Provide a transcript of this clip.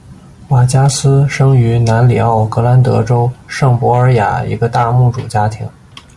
瓦加斯生于南里奥格兰德州圣博尔雅一个大牧主家庭。